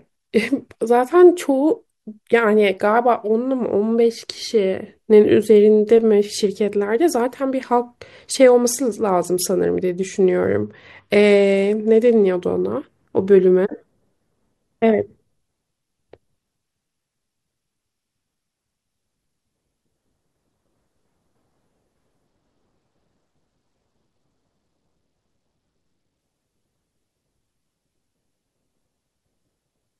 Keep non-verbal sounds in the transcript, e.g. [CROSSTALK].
[LAUGHS] zaten çoğu yani galiba 10'lu 15 kişinin üzerinde mi şirketlerde zaten bir halk şey olması lazım sanırım diye düşünüyorum. Ee, ne deniliyordu ona? O bölüme. Evet.